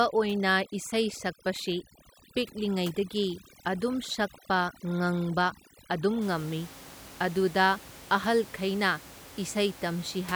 ꯑꯣꯏꯅ ꯏꯁꯩ ꯁꯛꯄꯁꯤ ꯄꯤꯛꯂꯤꯉꯩꯗꯒꯤ ꯑꯗꯨꯝ ꯁꯛꯄ ꯉꯪꯕ ꯑꯗꯨꯝ ꯉꯝꯃꯤ, ꯑꯗꯨꯗ ꯑꯍꯜꯈꯩꯅ ꯏꯁꯩ ꯇꯝꯁꯤ